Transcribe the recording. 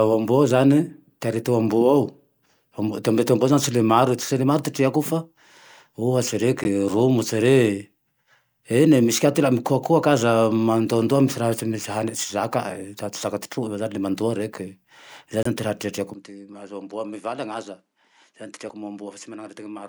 oamboa io zane, ty arete io amboao, amboa ty mbetoa zao zane tsy le maro, tsy le maro ty treako io fa ohatsy reke romotsy re. Eny e, misy koa ty ilàe mikohakohaky aza mandoandoa. Ty misy raha mete misy hagne tsy zakae, na tsy zaka ty trony zane le mandoa reke. Zay zane ty raha treatreako amy ty mahazo amboa. Mivala aza, ty ano ty treako amy amboa fa tsy tena manao raha maro